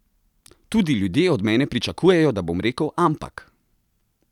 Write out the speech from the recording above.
Tudi ljudje od mene pričakujejo, da bom rekel ampak!